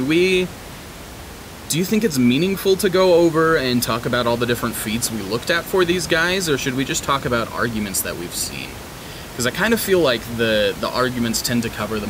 we do you think it's meaningful to go over and talk about all the different feats we looked at for these guys, or should we just talk about arguments that we've seen? Because I kind of feel like the the arguments tend to cover the